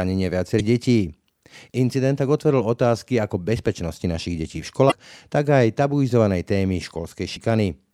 zranenie viacerých detí. Incident tak otvoril otázky ako bezpečnosti našich detí v školách, tak aj tabuizovanej témy školskej šikany.